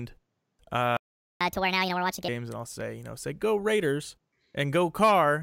uh, to where now you know we're watching games and I'll say you know say "Go Raiders." and go Carr.